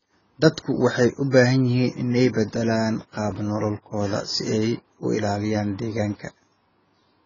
Dadku waxay u baahan yihiin inay beddelaan qaab nololeedkooda si ay u ilaaliyaan deegaanka.